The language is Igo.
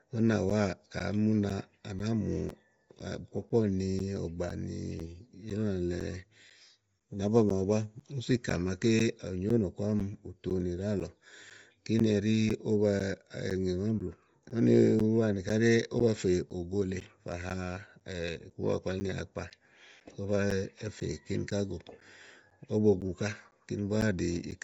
únàwáà ka àá mi úna, á náa mù àkpɔ̀kpɔ́ɔ̀ni, ɔ̀gbànì, ílàlɛ nàábua màawu búá sú ìkà màaké ò nyo ówó nɔ̀ku ámi ùtòinì ɖálɔɔ kíni ɛɖí ówó be ŋè mámi blù úni úwaanì ká ɖíni ówó be fè ògo lèe sa ha akpa ówó be èfe kíni ká gò ówó bo gu ká kíni búá ɖìi ìkà